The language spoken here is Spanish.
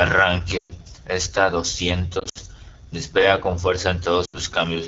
arranque, esta "doscientos" despega con fuerza en todos sus cambios